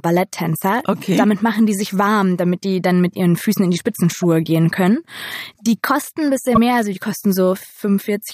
Balletttänzer. Okay. Damit machen die sich warm, damit die dann mit ihren Füßen in die Spitzenschuhe gehen können. Die kosten ein bisschen mehr, also die kosten so 45